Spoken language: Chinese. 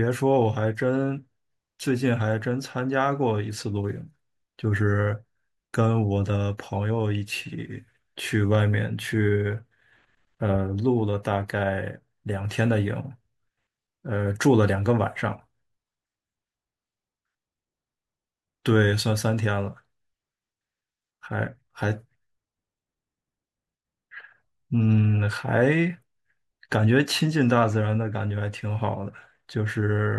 别说，我还真最近还真参加过一次露营，就是跟我的朋友一起去外面去，呃，露了大概两天的营，呃，住了两个晚上，对，算三天了，还还。嗯，还感觉亲近大自然的感觉还挺好的，就是